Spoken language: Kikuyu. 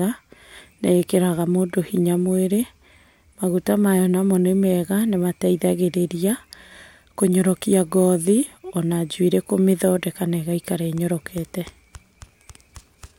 nĩ ĩkĩraga mũndũ hinya mwĩri, maguta mayo namo nĩ mega, nĩ mateithagĩrĩria kũnyorokia ngothi, ona njuĩrĩ kũmĩthondeka, ĩgaikara ĩnyorokete.